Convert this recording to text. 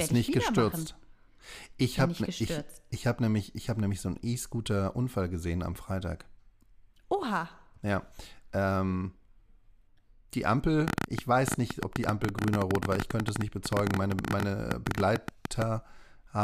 Bist Werd nicht gestürzt. Machen. Ich habe ich, ne- ich, hab nämlich, hab nämlich so einen E-Scooter-Unfall gesehen am Freitag. Oha. Ja. Ähm, die Ampel, ich weiß nicht, ob die Ampel grün oder rot war. Ich könnte es nicht bezeugen. Meine, meine Begleiter haben